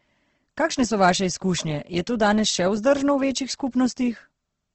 Kakšne so vaše izkušnje, je to danes še vzdržno v večjih skupnostih?